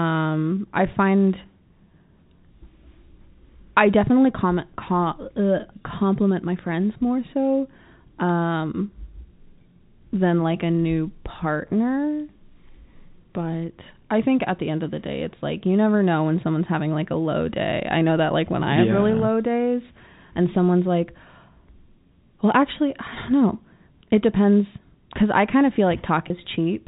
Um, I find I definitely comment com, uh, compliment my friends more so um, than like a new partner. But I think at the end of the day, it's like you never know when someone's having like a low day. I know that like when I have yeah. really low days, and someone's like, "Well, actually, I don't know. It depends." Because I kind of feel like talk is cheap